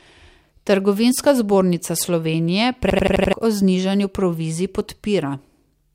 Trgovinska zbornica Slovenije o znižanju provizij podpira.